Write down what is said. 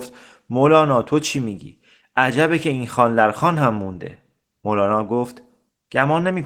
مولانا تو چی میگی عجبه که این خان لرخان هم مونده مولانا گفت گمان نمی